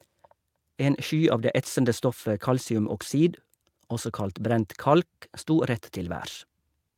En sky av det etsende stoffet kalsiumoksid, også kalt brent kalk, sto rett til værs.